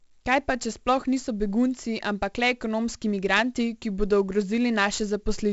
Kaj pa, če sploh niso begunci, ampak le ekonomski migranti, ki bodo ogrozili naše zaposlitve?